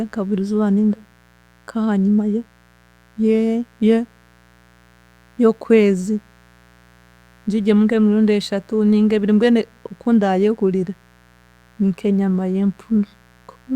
nka buriizooba ninga nk'ahaanyima ye- ye- ye- y'okwezi ngidyemu nk'emirundi eshatu ninga ebiri mbwenu okundaayehurire ni nk'enyama y'empunu konka